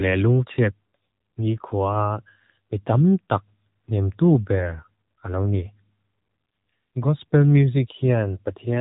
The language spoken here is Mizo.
le lung tset ngi khua mi tam tak neam du bel alaungi. Gospel music hian patean